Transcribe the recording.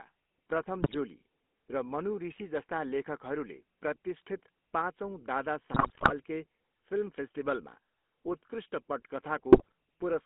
प्रथम जोली र मनु ऋषि जस्ता लेखकहरूले प्रतिष्ठित पाँचौँ दादा साहब फाल्के फिल्म फेस्टिभलमा उत्कृष्ट पटकथाको